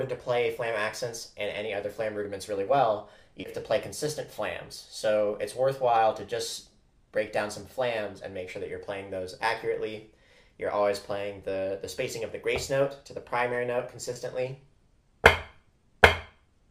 to play flam accents and any other flam rudiments really well, you have to play consistent flams. So it's worthwhile to just break down some flams and make sure that you're playing those accurately. You're always playing the, the spacing of the grace note to the primary note consistently. You're